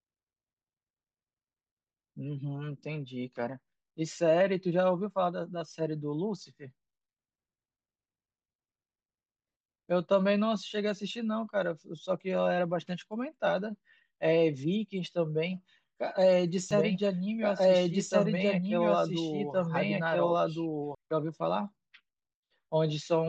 Uhum, entendi, cara. E série, tu já ouviu falar da, da série do Lúcifer? Eu também não cheguei a assistir, não, cara. Só que ela era bastante comentada. É, Vikings também. Ca- é, de série de anime eu assisti também aquela lá do Ragnarok. Já ouviu falar? Onde são